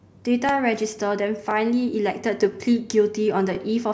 Data Register then finally elected to plead guilty on the eve of